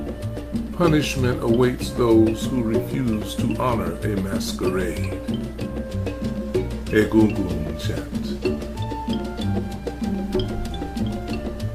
Punishment awaits those who refuse to honor a masquerade. Egungun chant.